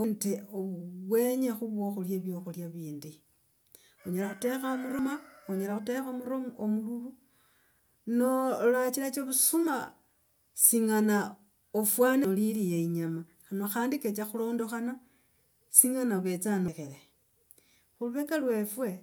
nende ovwenya khuvwo vyakhula vindi. Onyela khutekha muro mwoma. Onyela khutekha omuro omululu, nolachira cha ovusoma, singana ofwana olilie enyama. Ne khandi singana ovetsa notekhre. Oloveka iwefe.